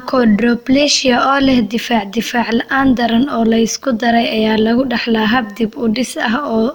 Achondroplasia oo leh difaac difaac la'aan daran oo la isku daray ayaa lagu dhaxlaa hab dib-u-dhis ah oo